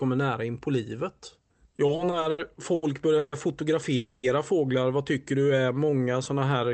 kommer nära in på livet. Ja, när folk börjar fotografera fåglar, vad tycker du är många sådana här